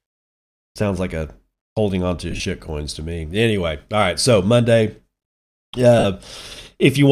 Sounds like a holding on to shit coins to me. Anyway, all right. So Monday, uh, if you